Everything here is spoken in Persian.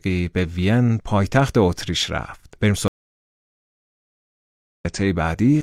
به وین پایتخت اتریش رفت. بریم سراغ قطعه بعدی